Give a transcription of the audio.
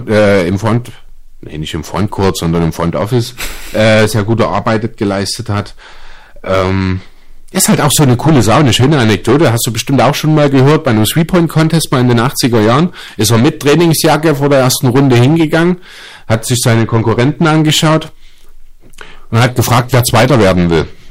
äh, im Front nee, nicht im Frontcourt, sondern im Front Office äh, sehr gute Arbeit geleistet hat. Ähm, ist halt auch so eine coole Sau, eine schöne Anekdote. Hast du bestimmt auch schon mal gehört. Bei einem Three-Point-Contest mal in den 80er Jahren ist er mit Trainingsjacke vor der ersten Runde hingegangen hat sich seine Konkurrenten angeschaut und hat gefragt, wer Zweiter werden will.